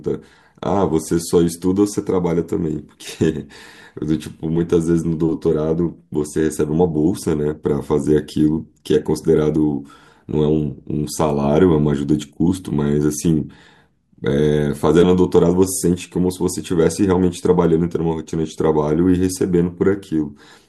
"Ah, você só estuda ou você trabalha também?" Porque do tipo, muitas vezes no doutorado você recebe uma bolsa, né, para fazer aquilo que é considerado não é um, um salário, é uma ajuda de custo, mas assim, é, fazendo um doutorado você sente como se você estivesse realmente trabalhando, tendo uma rotina de trabalho e recebendo por aquilo.